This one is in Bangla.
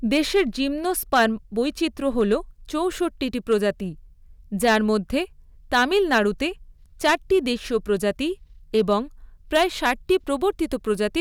দেশের জিমনোস্পার্ম বৈচিত্র্য হল চৌষট্টিটি প্রজাতি, যার মধ্যে তামিলনাড়ুতে চারটি দেশীয় প্রজাতি এবং প্রায় ষাটটি প্রবর্তিত প্রজাতি